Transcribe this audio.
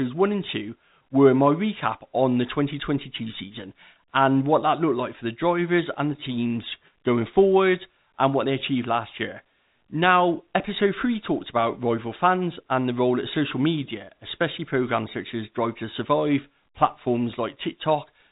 one and two were my recap on the 2022 season and what that looked like for the drivers and the teams going forward and what they achieved last year. Now, episode 3 talked about rival fans and the role that social media, especially programs such as Drive to Survive, platforms like TikTok,